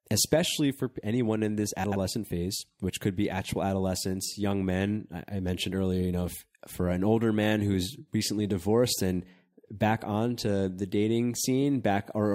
especially for anyone in this adolescent phase, which could be actual adolescents, young men. I mentioned earlier, you know, if, for an older man who's recently divorced and back onto the dating scene, back or,